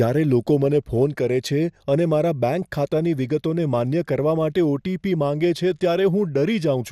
જ્યારે લોકો મને ફોન કરે છે અને મારા બેંક ખાતાની વિગતોને માન્ય કરવા માટે ઓ.ટી.પી. માંગે છે ત્યારે હું ડરી જાઉં